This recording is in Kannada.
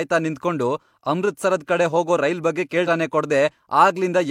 ಕಾಯ್ತಾ ನಿಂತ್ಕೊಂಡು ಅಮೃತ್ಸರದ್ ಕಡೆ ಹೋಗೋ ರೈಲ್ ಬಗ್ಗೆ ಕೇಳ್ತಾ ಉತ್ರನೇ ಕೊಡ್ದೇ ಆಗ್ಲಿಂದ